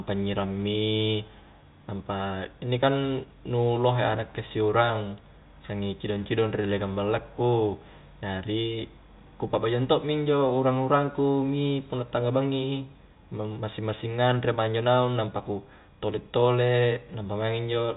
anyirang mie nampa inni kan nu lohe a nakke siurang sanging cidong-cidong riellekang ballaku jari ku pa'bajuang to'mi injo uarng-urang ku mie punna tangnga bangngi i, massing-massing nganre ma injo naung nampa ku tole-tole nampa maing injo